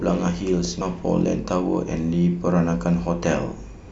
Blangah Hill Singapore Land Tower and Le Peranakan Hotel